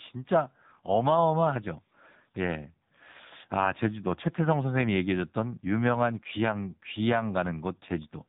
진짜 어마어마하죠. 예. 아, 제주도. 최태성 선생님이 얘기해줬던 유명한 귀향, 귀향 가는 곳 제주도.